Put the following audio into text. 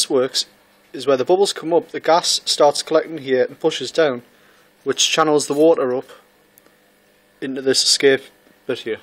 works is where the bubbles come up, the gas starts collecting here and pushes down, which channels the water up into this escape bit here.